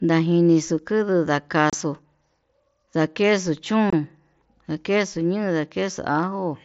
ndakinixu kundu ndakaxuu ndakexu chón ndakexu ñuu ndakexu ajo,